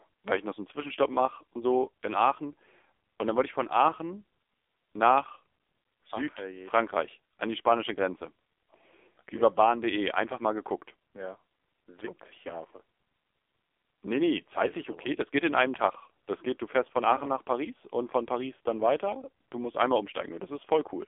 Weil ich noch so einen Zwischenstopp mache und so in Aachen. Und dann wollte ich von Aachen nach Südfrankreich, an die spanische Grenze. Okay. Über bahn.de, einfach mal geguckt. Ja. 70 so. Jahre. Nee, nee, zeitlich okay. Das geht in einem Tag. Das geht, du fährst von Aachen ah. nach Paris und von Paris dann weiter. Du musst einmal umsteigen, nur das ist voll cool.